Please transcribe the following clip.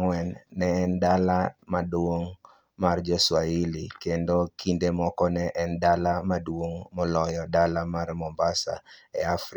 ne en dala maduong' mar Jo-Swahili, kendo kinde moko ne en dala maduong' moloyo dala mar Mombasa e Afrika